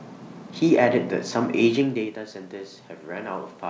he added that some aging data centres have ran out of